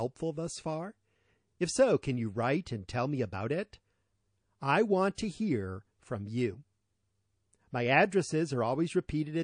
helpful thus far? If so, can you write and tell me about it? I want to hear from you. My addresses are always repeated at